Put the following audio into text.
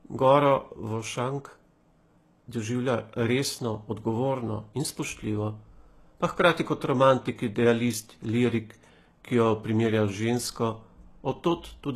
Goro Vošank doživlja resno, odgovorno in spoštljivo, pa hkrati kot romantik, idealist, lirik, ki jo primerja z žensko, od tod tudi